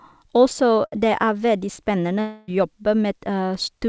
Og så det er veldig spennende jobbe med